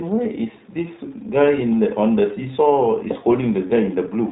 why is this guy in the on the see-saw is holding the guy in the blue